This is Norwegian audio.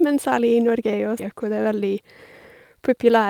Men særlig i Norge og hvor det er veldig populær.